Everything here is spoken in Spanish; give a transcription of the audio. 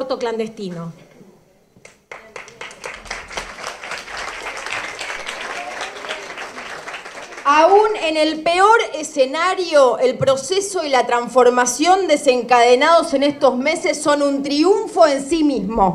clandestino. Aún en el peor escenario, el proceso y la transformación desencadenados en estos meses son un triunfo en sí mismo.